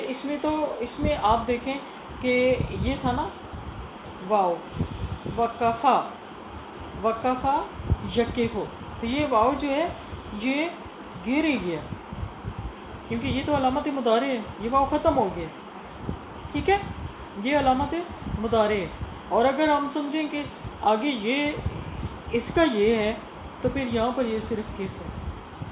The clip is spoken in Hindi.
इसमें तो इसमें आप देखें कि ये था ना वाओ वकफ़ा वकफ़ा यकीफ़ो तो ये वाओ जो है ये गिर ही गया क्योंकि ये तो अलामत मुदारे है ये वाव ख़त्म हो गया ठीक है ये अलामत मुदारे है और अगर हम समझें कि आगे ये इसका ये है तो फिर यहाँ पर ये सिर्फ किफ है